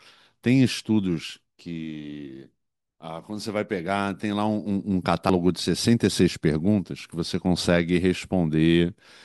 tem estudos que Ah, quando você vai pegar, tem lá um, um- um catálogo de 66 perguntas que você consegue responder